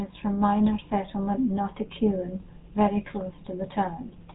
is from minor settlement Notikewin very close to the town.